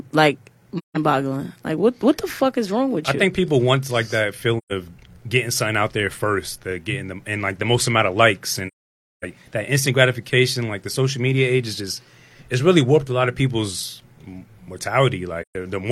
like mind boggling. Like what what the fuck is wrong with you? I think people want like that feeling of getting something out there first, the getting them and like the most amount of likes and like that instant gratification. Like the social media age is just it's really warped a lot of people's mortality. Like their, their